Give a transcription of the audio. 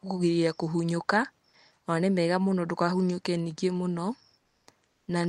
kũgirĩrĩria kũhunyũka ona nĩ mega mũno ndũkahunyũke ningĩ mũno na